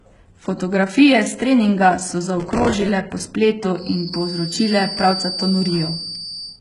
Fotografije s treninga so zaokrožile po spletu in povzročile pravcato norijo.